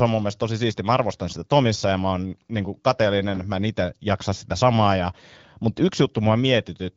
se on mun mielestä tosi siisti. Mä arvostan sitä Tomissa ja mä oon niin kuin kateellinen, että mä en itse jaksa sitä samaa. Ja mutta yksi juttu mua mietityttää,